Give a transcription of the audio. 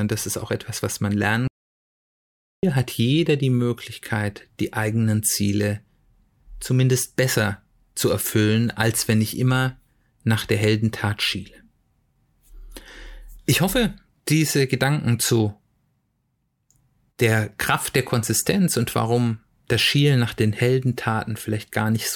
das ist auch etwas, was man lernen hier hat jeder die Möglichkeit, die eigenen Ziele zumindest besser zu erfüllen, als wenn ich immer nach der Heldentat schiele. Ich hoffe, diese Gedanken zu der Kraft der Konsistenz und warum das Schielen nach den Heldentaten vielleicht gar nicht